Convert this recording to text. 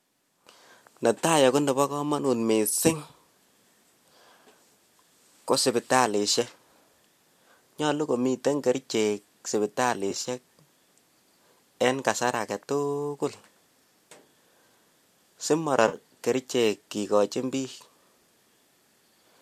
netai ago nebo komonut misiing ko sibitalishek, nyolu komii ten kericheek sibitalishek en kasaar agetuguul simoror kerichek kigochin biik,